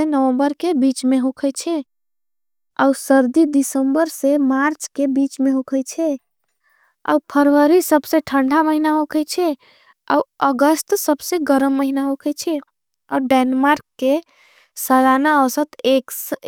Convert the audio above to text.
नवंबर के। बीच में होगे शे और सरदी दिसंबर से मार्च के बीच में। होगे शे और फर्वारी सबसे थंदा महिना होगे शे और। अगस्त सबसे गर्म महिना होगे शे और डैन्मार्क के। सलाना अवसत